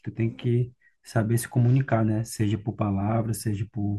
tu tem que saber se comunicar, né, seja por palavras, seja por